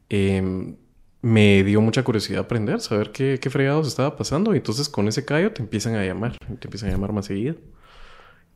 em, me dio mucha curiosidad aprender, saber qué, qué fregados estaba pasando y entonces con ese callo te empiezan a llamar, te empiezan a llamar más seguido.